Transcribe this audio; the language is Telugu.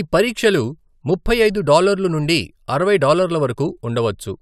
పరీక్షలు ముప్పై ఐదు డాలర్లు నుండి అరవై డాలర్ల వరకు ఉండవచ్చు.